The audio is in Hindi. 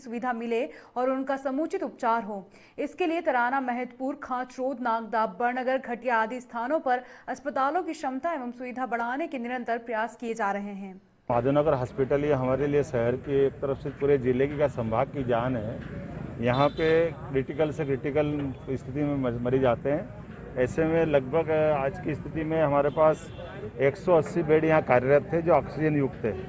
सुविधा मिले और उनका समुचित उपचार हो इसके लिए तराना महतपुर खाचरोद नागदा बड़नगर घटिया आदि स्थानों पर अस्पतालों की क्षमता एवं सुविधा बढ़ाने के निर्णय निरंतर प्रयास किए जा रहे हैं माधवनगर हॉस्पिटल ये हमारे लिए शहर की एक तरफ से पूरे जिले की का संभाग की जान है यहाँ पे क्रिटिकल से क्रिटिकल स्थिति में मरीज आते हैं ऐसे में लगभग आज की स्थिति में हमारे पास 180 बेड यहाँ कार्यरत थे जो ऑक्सीजन युक्त थे